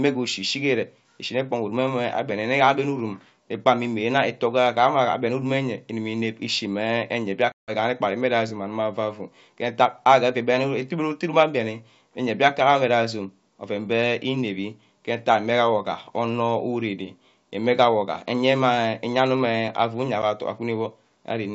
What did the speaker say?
îme ke ushi akiba îre îshíne kpa aben uru. îgba dne utu wo awo agam îme ishíˈmeh ibíaka amang afuˈafu. utu íba ah beni ayen íbíaka ayoˈke ízome beh înep-be mme întack mme awo bah onor urene imega owo bah enyen awo afu nne aguni wor. arrenema